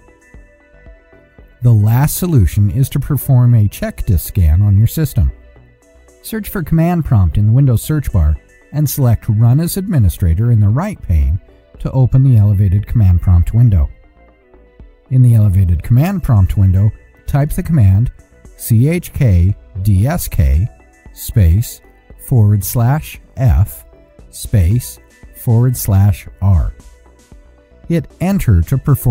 The last solution is to perform a check disk scan on your system. Search for Command Prompt in the Windows search bar and select Run as Administrator in the right pane to open the elevated Command Prompt window. In the elevated Command Prompt window, type the command CHKDSK space forward slash F space forward slash R. Hit enter to perform